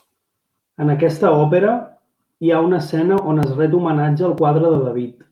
En aquesta òpera hi ha una escena on es ret homenatge al quadre de David.